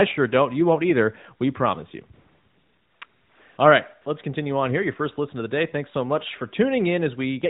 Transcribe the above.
sure don't. You won't either. We promise you. All right, let's continue on here. Your first listen of the day. Thanks so much for tuning in as we get